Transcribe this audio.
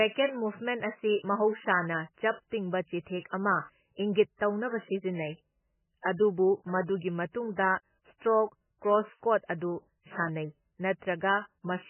racket movement ꯑꯁꯤ ꯃꯍꯧꯁꯥꯅ ꯆꯞ ꯇꯤꯡꯕ ꯆꯤꯊꯦꯛ ꯑꯃ ꯏꯪꯒꯤꯠ ꯇꯧꯅꯕ ꯁꯤꯖꯤꯟꯅꯩ, ꯑꯗꯨꯕꯨ ꯃꯗꯨꯒꯤ ꯃꯇꯨꯡꯗ ꯁꯇ꯭ꯔꯣꯛ ꯀ꯭ꯔꯣꯁꯀꯣꯔꯠ ꯑꯗꯨ ꯁꯥꯟꯅꯩ, ꯅꯠꯇ꯭ꯔꯒ ꯃꯁꯤꯒꯤ